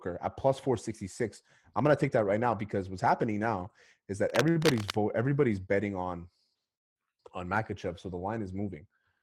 at plus 466. I'm going to take that right now because what's happening now is that everybody's vote, everybody's betting on on Makhachev, so the line is moving.